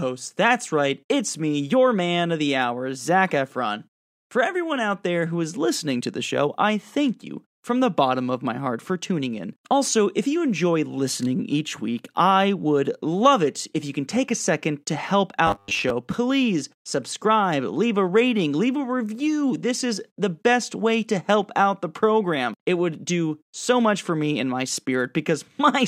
host. That's right, it's me, your man of the hour, Zach Efron. For everyone out there who is listening to the show, I thank you from the bottom of my heart for tuning in. Also, if you enjoy listening each week, I would love it if you can take a second to help out the show. Please subscribe, leave a rating, leave a review. This is the best way to help out the program. It would do so much for me and my spirit because my